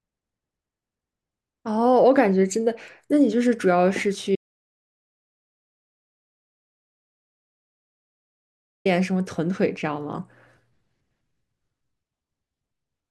哦，我感觉真的，那你就是主要是去，练什么臀腿，这样吗？